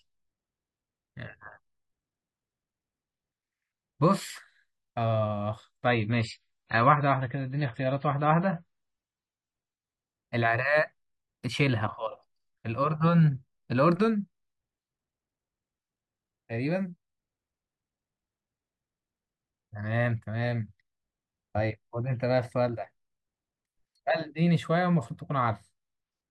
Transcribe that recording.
بص آه طيب ماشي آه واحدة واحدة كده اديني اختيارات واحدة واحدة العراق شيلها خالص الأردن الأردن تقريبا تمام تمام طيب خد انت بقى السؤال ده سؤال ديني شوية والمفروض تكون عارف